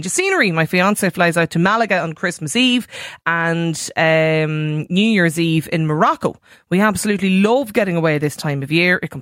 of scenery. My fiance flies out to Malaga on Christmas Eve and um, New Year's Eve in Morocco. We absolutely love getting away this time of year. It